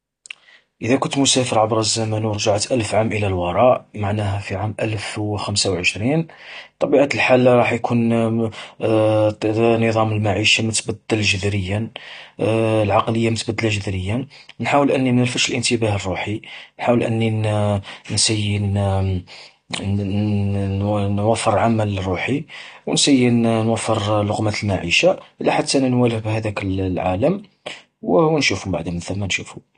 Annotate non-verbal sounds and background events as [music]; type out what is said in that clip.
إذا كنت مسافر عبر الزمن ورجعت ألف عام إلى الوراء، معناها في عام ألف وخمسة وعشرين. طبيعة الحال راح يكون [hesitation] نظام المعيشة متبدل جذريا، [hesitation] العقلية متبدلة جذريا. نحاول أني مانلفتش الانتباه لروحي، نحاول أني [hesitation] نسيّي [hesitation] ن-نوّفر عمل لروحي، ونسيّي نوفّر لقمة المعيشة، لحتى نوالف بهذاك [hesitation] العالم، ونشوف مبعد من ثما نشوفو.